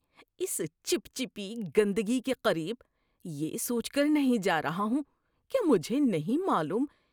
اس چپچپی گندگی کے قریب یہ سوچ کر نہیں جا رہا ہوں کہ مجھے نہیں معلوم